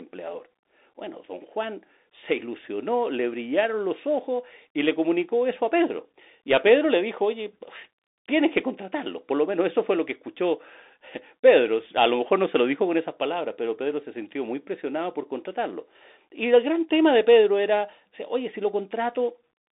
empleador. Bueno, don Juan se ilusionó, le brillaron los ojos y le comunicó eso a Pedro. Y a Pedro le dijo, oye, tienes que contratarlo, Por lo menos eso fue lo que escuchó Pedro. A lo mejor no se lo dijo con esas palabras, pero Pedro se sintió muy presionado por contratarlo. Y el gran tema de Pedro era, oye, si lo contrato,